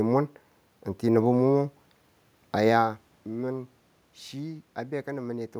mwan ng ti nubu mun aya mịn chi a be ki̱nin min